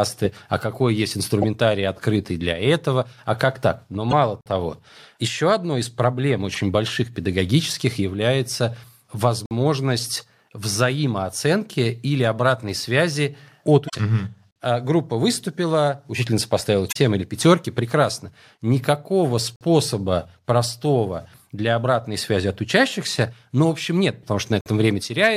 а какой есть инструментарий открытый для этого, а как так. Но мало того, еще одной из проблем очень больших педагогических является возможность взаимооценки или обратной связи от Угу. группа выступила, учительница поставила всем или пятерки, прекрасно. Никакого способа простого для обратной связи от учащихся, но ну, в общем нет, потому что на этом время теряется